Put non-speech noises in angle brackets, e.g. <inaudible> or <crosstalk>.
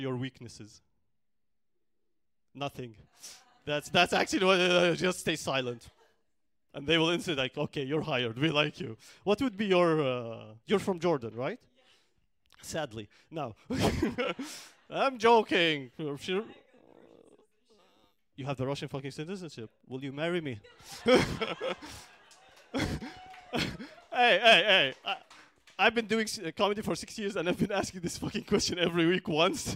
your weaknesses? Nothing. That's that's actually what. Uh, just stay silent and they will instantly like, okay, you're hired. We like you. What would be your? Uh, you're from Jordan, right? Sadly, no. <laughs> I'm joking. You have the Russian fucking citizenship. Will you marry me? <laughs> hey, hey, hey. I I've been doing uh, comedy for six years and I've been asking this fucking question every week once.